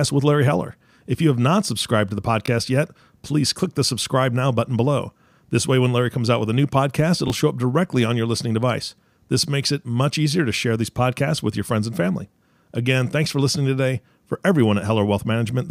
with Larry Heller. If you have not subscribed to the podcast yet, please click the subscribe now button below. This way, when Larry comes out with a new podcast, it'll show up directly on your listening device. This makes it much easier to share these podcasts with your friends and family. Again, thanks for listening today. For everyone at Heller Wealth Management,